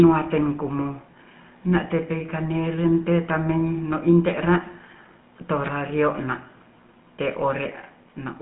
kinwaten kumu'na'tepe kaneren te'tamei no'inte'ra'tora rio'na' te'ore na